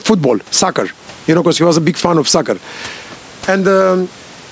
football, soccer. You know, because he was a big fan of soccer, and. Um,